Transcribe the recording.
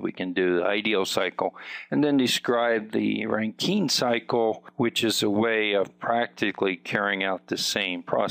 we can do, the ideal cycle, and then describe the Rankine cycle, which is a way of practically carrying out the same process.